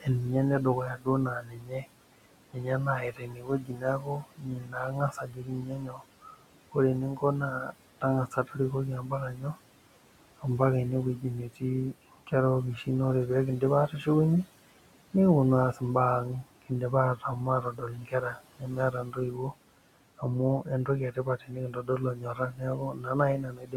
ninye enedukuya naa ninye naayaita ine wueji neeku ina aang'as ajoki ninye nyoo ore eninko naa tang'asa torikoki ombaka nyoo ombaka enewueji netii inkera okish ore peekindip aatushukunyie nikipuonuu aas imbaa ang kindipa aashom atodua inkera aang nemeeta intoiwuo amu entoki etipa tenikindolu enyora neeku ina naaji nanu aidim